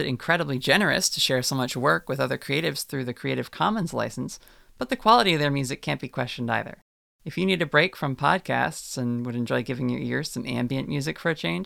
it incredibly generous to share so much work with other creatives through the Creative Commons license, but the quality of their music can't be questioned either. If you need a break from podcasts and would enjoy giving your ears some ambient music for a change,